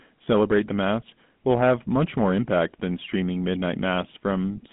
celebrate the Mass will have much more impact than streaming midnight mass from,